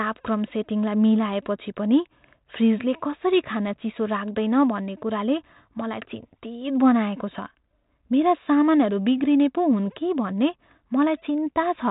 तापक्रम सेटिङलाई मिलाएपछि पनि फ्रिजले कसरी खाना चिसो राख्दैन भन्ने कुराले मलाई चिन्तित बनाएको छ, मेरा सामानहरू बिग्रने पो हुन् कि भन्ने मलाई चिन्ता छ।